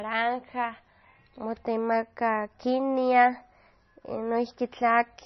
naranja, motemaka kiniah, noihki tlaki